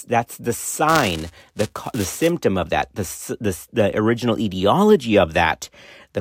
that's the sign, the the symptom of that, the the, the original etiology of that, the